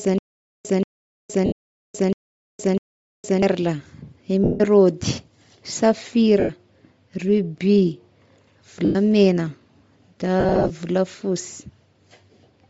Karazagne perla, emerôdy, safira, rubis, volamegna, da volafosy.